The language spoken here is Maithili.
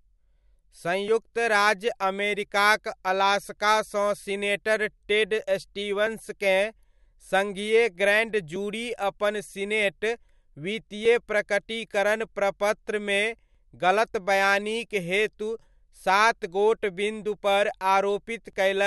संयुक्त राज्य अमेरिकाक अलास्कासँ सीनेटर टेड स्टीवंसकेँ सङ्घीय ग्रैण्ड जूरी अपन सीनेट वित्तीय प्रकटीकरण प्रपत्रमे गलतबयानीक हेतु सातगोट बिन्दु पर आरोपित कयलक